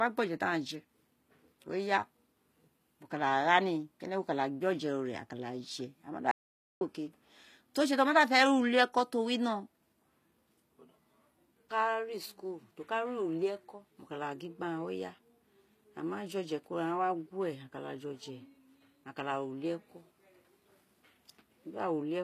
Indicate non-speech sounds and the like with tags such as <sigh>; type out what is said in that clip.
wa gba oje di e ghan je <unintelligible> a ka da gha ni kenejun ka da gbé ojẹ ro ré a ka da je, di ama kuro kéé, ti o sé ti o ma da fe ré uli eko ti o winoron, o wa ré svhool, o ku ré uli ekọ a ka da gin gbe aghan <unintelligible> aghan ma je oje kuro, aghan wa gue, a ka da ré uli eko ti a gba ré uli